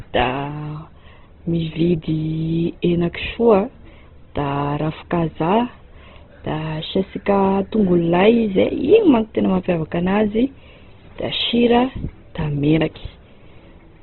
da mividy henakisoa da ravikazaha da asiasika tongolo lay izy e, igny manko tena mampiavaky an'azy, da sira da menaky